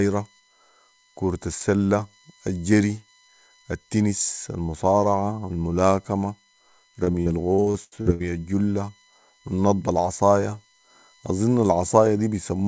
،كوره السله ،الجري ،التنس ،المصارعه ،الملاكمه ،رمي القوس، رمي الجله، النط بالعصايه ،اظن العصايه دي بيسموها